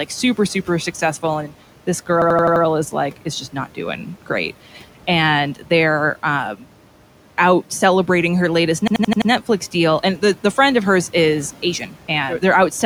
like super, super successful. And this girl is like, is just not doing great. And they're um, out celebrating her latest Netflix deal. And the, the friend of hers is Asian and they're out